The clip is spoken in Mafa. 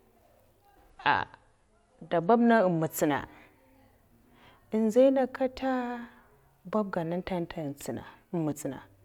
ah da bab nenga ehn mutsina ahn nzaina nkata ahn nzaina nkata bab nan ntente eh mutsina